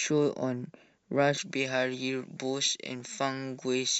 roadshow on Rash Behari Bose and Fang Guixiang